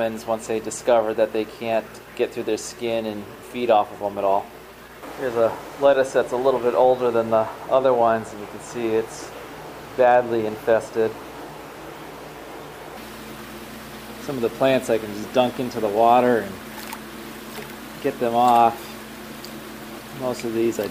lemons once they discover that they can't get through their skin and feed off of them at all. Here's a lettuce that's a little bit older than the other ones and you can see it's badly infested. Some of the plants I can just dunk into the water and get them off. Most of these I